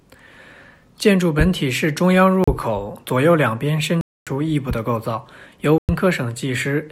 建筑本体是中央入口、左右两边伸出翼部的构造，由文科省技师